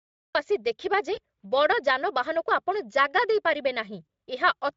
ଆସି ଦେଖିବା ଯେ ବଡ଼ ଯାନବାହନକୁ ଆପଣ ଜାଗା ଦେଇପାରିବେ ନାହିଁ, ଏହା